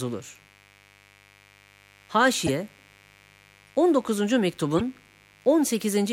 bozulur. Haşiye 19. mektubun 18.